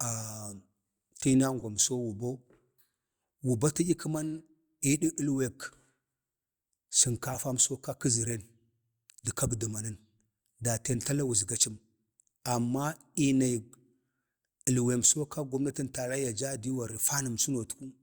tiinanwamso wubo wu ba tədya kəman iidək əlwek sənkafamso kak kazaren dak kag dəmanən, daten tala wuzgacəm, amma iinayək əlweemso kag gomnatin taraiyya jaa du rifanmcənotku,